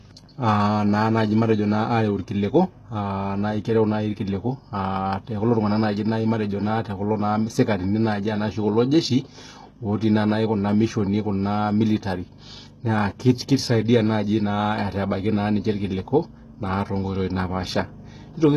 matejo areu irkiliku, keretu naaji irkiliku tenkulo tunganak naaji kulo sikarini naa naji ashu kulo jesi otii naa naji kuna mishoni kuna military naa kisaidia naji aitabaiki ninche irkiliku toonkoitoi naapaasha. Nitoki